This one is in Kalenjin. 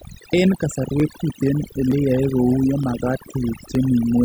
Eng kasarwek tuten ele yaae kouu ye magaat tukuk che mi